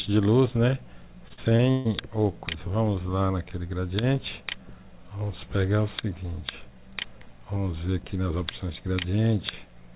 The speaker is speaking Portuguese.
de luz, né? Sem ocos. Vamos lá naquele gradiente. Vamos pegar o seguinte. Vamos ver aqui nas opções de gradiente.